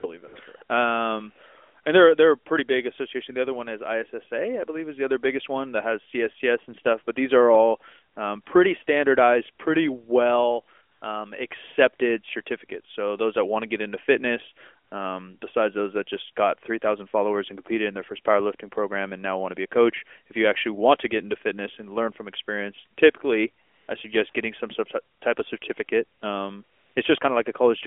believe that's correct. Um, and they're they're a pretty big association. The other one is ISSA, I believe, is the other biggest one that has CSCS and stuff. But these are all um, pretty standardized, pretty well um, accepted certificates. So those that want to get into fitness, um, besides those that just got 3,000 followers and competed in their first powerlifting program and now want to be a coach, if you actually want to get into fitness and learn from experience, typically I suggest getting some type of certificate. Um, it's just kind of like a college